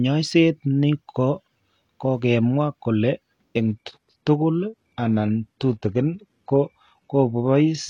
Kaany'ayseet nko kokemwa kole eng' tugul anan tutugin ko kobois